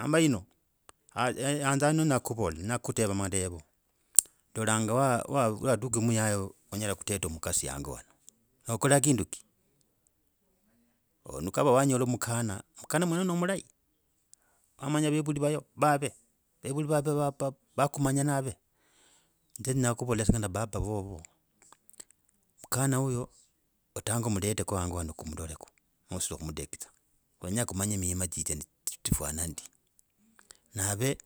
amba yino, aaa, anza yana nya kuvola, nya kuteva marevo, ndolanga wa, waduki mayai anyola kuteta mukhasi hango wanje hano. Okala kindu ki, ni kava wanyola mukana, mukana mwenoya nomulayi? Wamanya avevuli vave? Vevuli vave vakumanya nave? Nenya kuvole singana papa wovo, mkana oyo otange omleteko hango hano kumloleku noshiri kumudektsa, kwenya kumanye mima chiche chifwana ndi, nave,